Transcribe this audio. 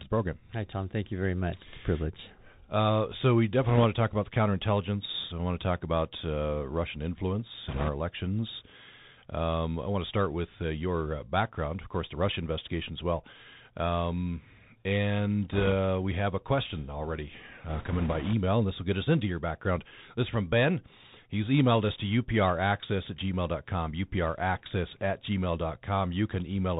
to the program. Hi, Tom. Thank you very much. It's a privilege. Uh, so we definitely want to talk about the counterintelligence. I want to talk about uh, Russian influence in our elections. Um, I want to start with uh, your background, of course, the Russia investigation as well. Um, and uh, we have a question already uh, coming by email, and this will get us into your background. This is from Ben. He's emailed us to upraccess at gmail.com, upraccess at gmail.com. You can email